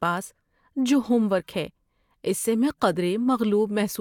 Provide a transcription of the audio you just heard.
پاس جو homework ہے اس سے میں قدرے مغلوب محسوس